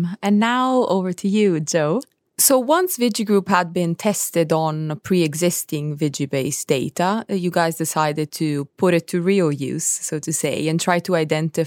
And now over to you, Joe. So once VigiGroup had been tested on pre-existing VigiBase data, uh, you guys decided to put it to real use, so to say, and try to identify